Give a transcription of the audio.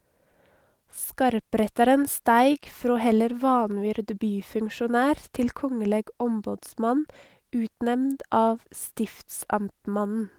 Skarprettaren steig frå heller vanvyrd byfunksjonær til kongeleg ombodsmann, utnemnd av stiftsamtmannen.